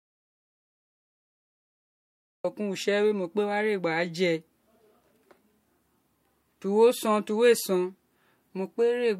kun utse we mo kpe wa re gba jé tí wo sọn tí we son mo kpebe